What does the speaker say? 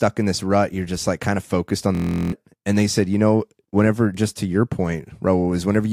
stuck in this rut, you're just like kind of focused on And they said, you know, whenever, just to your point, Rahul, is whenever you